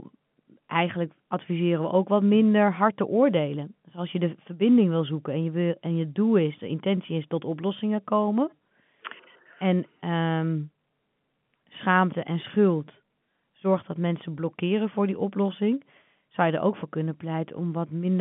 eigenlijk adviseren we ook wat minder hard te oordelen. Dus als je de verbinding wil zoeken en je, wil, en je doel is, de intentie is tot oplossingen komen, en ehm, schaamte en schuld zorgt dat mensen blokkeren voor die oplossing. Zou je er ook voor kunnen pleiten om wat minder